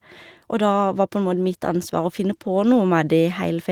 Og da var på en måte mitt ansvar å finne på noe med de heile